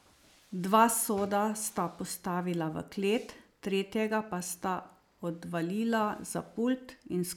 Dva soda sta postavila v klet, tretjega pa sta odvalila za pult in